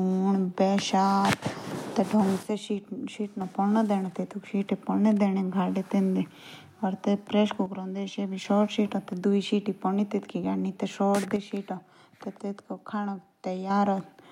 लशिन